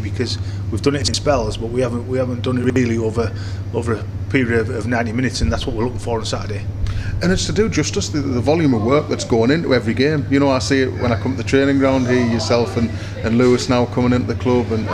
because we've done it in spells, but we haven't we haven't done it really over over a period of, of 90 minutes, and that's what we're looking for on Saturday. And it's to do justice the, the volume of work that's going into every game. You know, I see it when I come to the training ground here, yourself and, and Lewis now coming into the club, and, and,